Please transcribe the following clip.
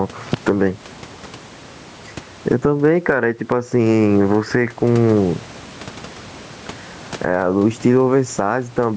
também. Eu também, cara. É tipo assim, você com é, o estilo oversize também,